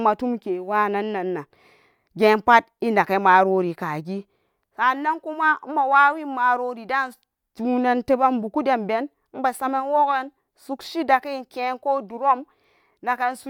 matumke wanan nan, gepat inake marori kagi sa'anan kuma mawawin marorida tunari teban bukudan ben ibesaman wogan sugshi dakin ke ko dorom nakan